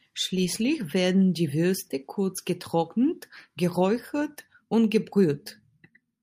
Schließlich werden die Würste kurz getrocknet, geräuchert und gebrüht.